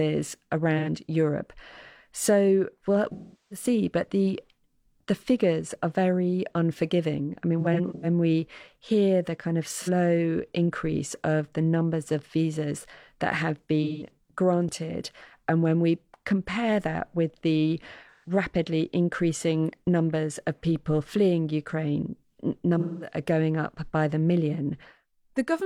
offices around Europe. So we'll see. But the the figures are very unforgiving. I mean, when when we hear the kind of slow increase of the numbers of visas that have been granted, and when we compare that with the rapidly increasing numbers of people fleeing Ukraine, n- numbers are going up by the million. The